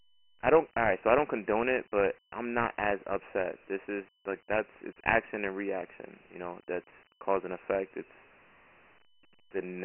I don't all right, so I don't condone it, but I'm not as upset. This is like that's it's action and reaction, you know, that's cause and effect. It's the